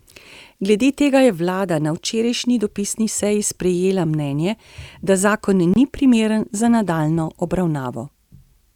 Glede tega je vlada na včerajšnji dopisni seji sprejela mnenje, da zakon ni primeren za nadaljnjo obravnavo.